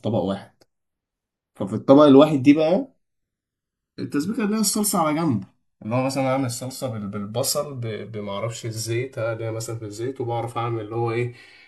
طبق واحد ففي الطبق الواحد دي بقى التسبيكة اللي هي الصلصة على جنب اللي هو مثلا أعمل الصلصة بال- بالبصل ب- بمعرفش الزيت ها، اللي هي مثلا في الزيت وبعرف أعمل اللي هو إيه